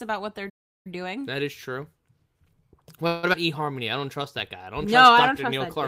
about what they're doing. That is true. What about eHarmony? I don't trust that guy. I don't trust no, Dr. Don't trust Neil Clark